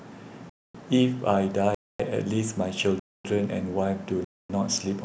if I die at least my children and wife do not sleep